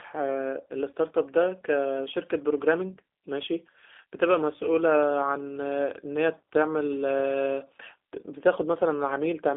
آه، الستارت اب ده كشركة بروجرامنج ماشي بتبقى مسؤولة عن آه، ان هي تعمل آه، بتاخد مثلا العميل تعمل